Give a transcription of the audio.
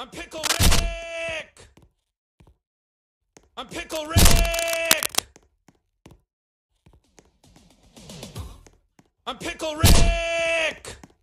I'm Pickle Rick! I'm Pickle Rick! I'm Pickle Rick!